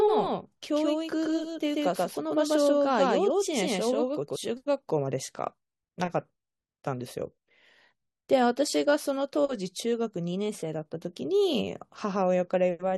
の教育っていうか、そこの場所が幼稚園、小学校、中学校までしかなかったんですよ。で、私がその当時中学2年生だった時に母親から言われ